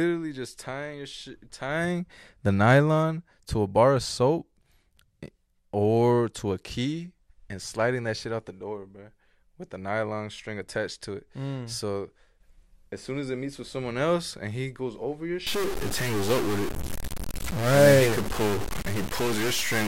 literally just tying your sh- tying the nylon to a bar of soap eh, or to a key and sliding that shit out the door, bro, with the nylon string attached to it. Mm. So as soon as it meets with someone else and he goes over your shit, it tangles up with it. Right. And he could pull and he pulls your string